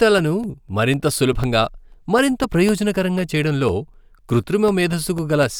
జీవితాలను మరింత సులభంగా, మరింత ప్రయోజనకరంగా చేయడంలో కృత్రిమ మేధస్సుకు గల